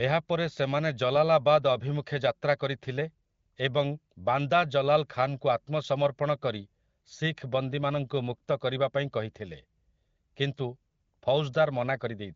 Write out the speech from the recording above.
ଏହାପରେ ସେମାନେ ଜଲାଲାବାଦ୍ ଅଭିମୁଖେ ଯାତ୍ରା କରିଥିଲେ ଏବଂ ବାନ୍ଦା ଜଲାଲ୍ ଖାନ୍‌ଙ୍କୁ ଆତ୍ମସମର୍ପଣ କରି ଶିଖ୍ ବନ୍ଦୀମାନଙ୍କୁ ମୁକ୍ତ କରିବା ପାଇଁ କହିଥିଲେ, କିନ୍ତୁ ଫୌଜଦାର ମନା କରିଦେଇଥିଲେ